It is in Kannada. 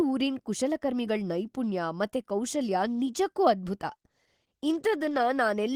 ಊರಿನ್ ಕುಶಲಕರ್ಮಿಗಳ್ ನೈಪುಣ್ಯ ಮತ್ತೆ ಕೌಶಲ್ಯ ನಿಜಕ್ಕೂ ಅದ್ಭುತ! ಇಂಥದನ್ನ ನಾನೆಲ್ಲೂ